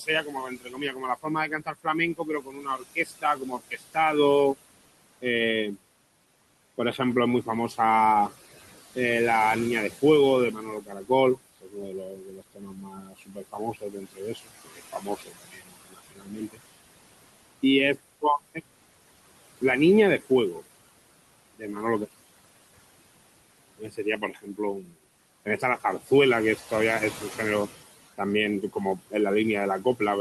sería como, entre comillas, como la forma de cantar flamenco, pero con una orquesta, como orquestado. Eh, por ejemplo, es muy famosa eh, La Niña de Fuego de Manolo Caracol, ese es uno de los, de los temas más súper famosos dentro de eso, porque es famoso también internacionalmente. Y es La Niña de Fuego de Manolo Eh, Sería, por ejemplo, un... También está la zarzuela, que es, todavía es un género también como en la línea de la copla, pero es como